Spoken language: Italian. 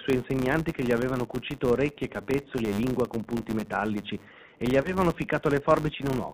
suoi insegnanti che gli avevano cucito orecchie, capezzoli e lingua con punti metallici e gli avevano ficcato le forbici in un